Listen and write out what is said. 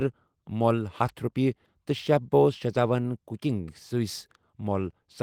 مۄل ہتھَ رۄپیہِ تہٕ chef boss schezwan cooking sauce مۄل